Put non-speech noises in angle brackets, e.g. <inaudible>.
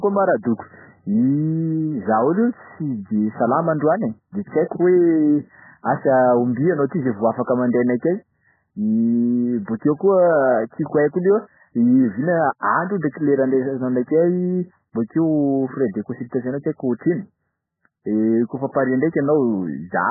么 ry ma radoko <hesitation> za io leroa tsy de salama androany e de tsy haiko hoe asa ombia anao ty zay vao afaka manday anakay? <hesitation> B 么 keo koa tiko hay koa leroa i vina andro ndraiky lera andraisanao nakay? B 么 keo frais de consultation anao tsy aiko otrino? <hesitation> Kaofa pare ndraiky anao za